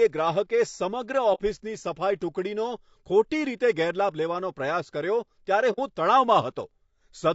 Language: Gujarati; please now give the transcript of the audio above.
ગ્રાહકે સમગ્ર ઓફિસની સફાઈ ટુકડીનો ખોટી રીતે ગેરલાભ લેવાનો પ્રયાસ કર્યો ત્યારે હું તણાવમાં હતો.